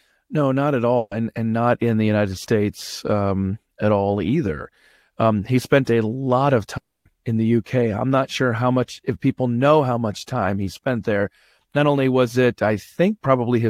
No, not at all, and and not in the United States um, at all either. Um, he spent a lot of time in the UK. I'm not sure how much, if people know how much time he spent there. Not only was it, I think, probably his